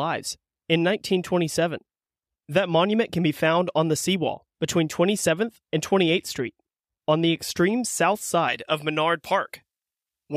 lives in 1927. That monument can be found on the seawall between 27th and 28th Street, on the extreme south side of Menard Park.